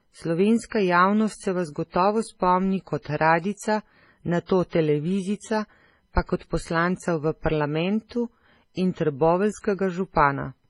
Slovenska javnost se vas gotovo spomni kot radijca, nato televizijca, pa kot poslanca v parlamentu in trboveljskega župana.